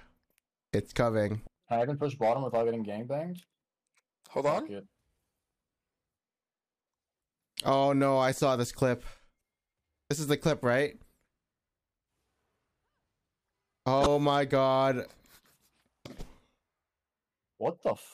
It's coming. Can I even push bottom without getting gangbanged? Hold on. Oh no, I saw this clip. This is the clip, right? Oh my god. What the